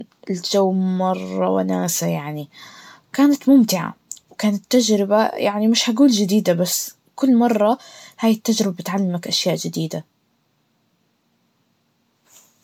الجو مرررة وناسة يعني, كانت ممتعة, وكانت تجربة يعني مش هقول جديدة بس كل مرة هاي التجربة بتعلمك أشياء جديدة.